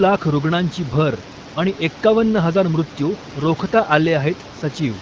लाख रुग्णांची भर आणि एक्कावन्न हजार मृत्यू रोखता आले आहेत सचिव